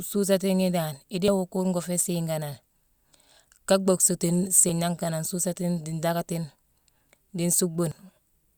suusati ghi dan, idéé wuu kuur ngoo siiganane ka bhocksétine séégne nangh kanane nsuusatine dii ndaakatine, dii nsuuckbune,